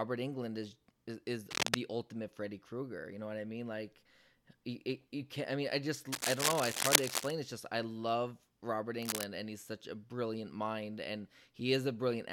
Robert Englund is is, is the ultimate Freddy Krueger. You know what I mean? Like, you, you, can't. I mean, I just I don't know. It's hard to explain. It's just I love Robert Englund, and he's such a brilliant mind, and he is a brilliant